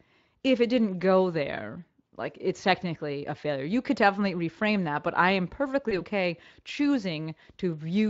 if it didn't go there, like it's technically a failure. You could definitely reframe that, but I am perfectly okay choosing to view